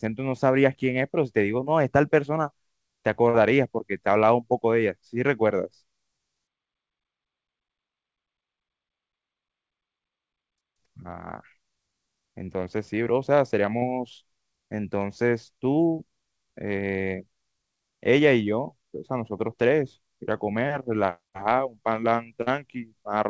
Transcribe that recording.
presento no sabrías quién es, pero si te digo, no, es tal persona, te acordarías porque te he hablado un poco de ella, si recuerdas? Ah, entonces sí, bro, o sea, seríamos entonces tú, eh, ella y yo, o sea, nosotros tres, ir a comer, relajar, un pan lan tranqui, más